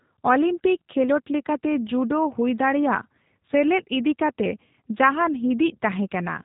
Olympic ᱠᱷᱮᱞᱚᱸᱰ ᱞᱮᱠᱟᱛᱮ judo ᱦᱩᱭᱫᱟᱲᱮᱭᱟᱜ ᱥᱮᱞᱮᱫ ᱤᱫᱤᱠᱟᱛᱮ ᱡᱟᱦᱟᱸᱱ ᱦᱤᱸᱫᱤᱡ ᱛᱟᱦᱮᱸ ᱠᱟᱱᱟ ᱾